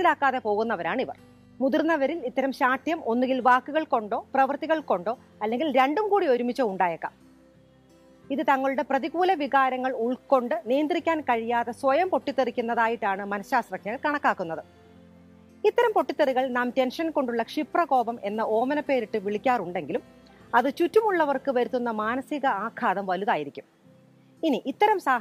മനസ്സിലാക്കാതെ പോകുന്നവരാണിവർ മുതിർന്നവരിൽ ഇത്തരം ശാഠ്യം ഒന്നുകിൽ വാക്കുകൾ കൊണ്ടോ പ്രവൃത്തികൾ കൊണ്ടോ അല്ലെങ്കിൽ രണ്ടും കൂടി ഒരുമിച്ച് ഉണ്ടായേക്കാം ഇത് തങ്ങളുടെ പ്രതികൂല വികാരങ്ങൾ ഉൾക്കൊണ്ട് നിയന്ത്രിക്കാൻ കഴിയാതെ സ്വയം പൊട്ടിത്തെറിക്കുന്നതായിട്ടാണ് മനഃശാസ്ത്രജ്ഞർ കണക്കാക്കുന്നത് ഇത്തരം പൊട്ടിത്തെറികൾ നാം ടെൻഷൻ കൊണ്ടുള്ള ക്ഷിപ്രകോപം എന്ന ഓമന പേരിട്ട് വിളിക്കാറുണ്ടെങ്കിലും അത് ചുറ്റുമുള്ളവർക്ക് വരുത്തുന്ന മാനസിക ആഘാതം വലുതായിരിക്കും ഇനി ഇത്തരം